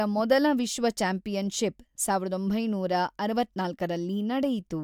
ಮೊದಲ ವಿಶ್ವ ಚಾಂಪಿಯನ್‌ಷಿಪ್ ಸಾವಿರದ ಒಂಬೈನೂರ ಅರವತ್ತ್ನಾಲ್ಕರಲ್ಲಿ ನಡೆಯಿತು.